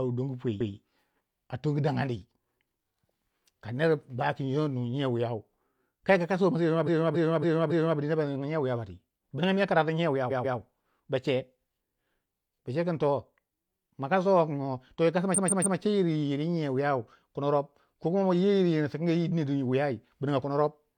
pwi a tong dangani ka ner ba kinyo ya nu nyan wiyau, kai ka kaso masayi ma bu dina ba ninga nyiya wiya bati bu ninga man yo karatu nyan wiyau bace sai bu cekin makasba yi kas ma ceyir yir yi nyiya wiyau a kunorob ko kuma ma yiya yir yirtikingi yi nyan wiyau a kunorob